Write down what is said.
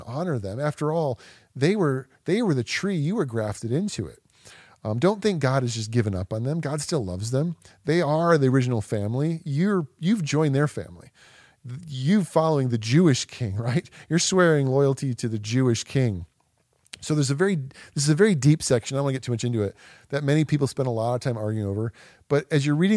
honor them. After all, they were, they were the tree you were grafted into it. Um, don't think God has just given up on them. God still loves them. They are the original family. You're, you've joined their family you following the Jewish king, right? You're swearing loyalty to the Jewish king. So there's a very this is a very deep section. I don't want to get too much into it that many people spend a lot of time arguing over. But as you're reading